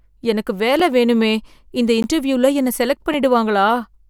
எனக்கு வேல வேணுமே, இந்த இன்டர்வியூல என்ன செலக்ட் பண்ணிடுவாங்களா?